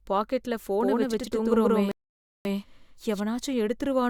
பாக்கெட்ல போன வெச்சுட்டு தூங்கறமே, எவனாச்சு எடுத்துருவானோ?